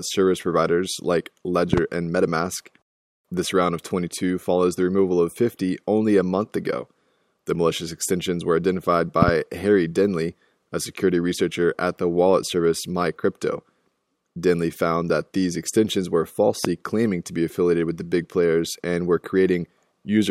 service providers like Ledger and MetaMask. This round of 22 follows the removal of 50 only a month ago. The malicious extensions were identified by Harry Denley, a security researcher at the wallet service MyCrypto. Denley found that these extensions were falsely claiming to be affiliated with the big players and were creating user